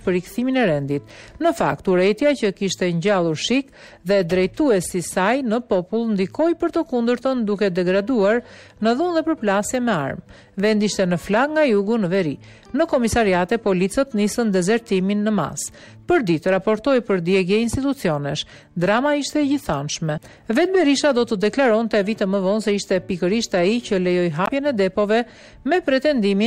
për rikthimin e rendit. Në fakt, urrëtia që kishte ngjallur Shik dhe drejtuesi i saj në popull ndikon rrezikoi për të kundërtën duke degraduar në dhunë dhe përplasje me armë. Vendi ishte në flag nga jugu në veri. Në komisariate policët nisën dezertimin në mas. Për ditë raportoj për diegje institucionesh. Drama ishte e gjithanshme. Vet Berisha do të deklaronte vitë më vonë se ishte pikërisht ai që lejoj hapjen e depove me pretendimin